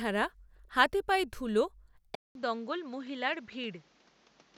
চেহারা, হাতেপায়ে ধুলো, এক দঙ্গল মহিলার ভিড়